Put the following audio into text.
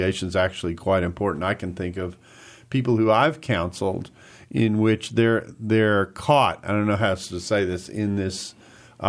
is actually quite important. I can think of people who I've counseled in which they're they're caught. I don't know how to say this in this